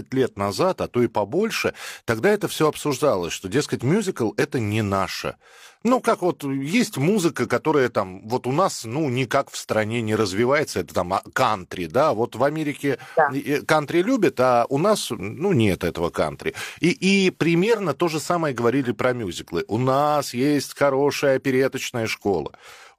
лет назад, а то и побольше, тогда это все обсуждалось, что, дескать, мюзикл — это не наше. Ну, как вот есть музыка, которая там вот у нас, ну, никак в стране не развивается, это там а, кантри, да, вот в Америке да. кантри любят, а у нас, ну, нет этого кантри. И, и примерно то же самое говорили про мюзиклы. У нас есть хорошая опереточная школа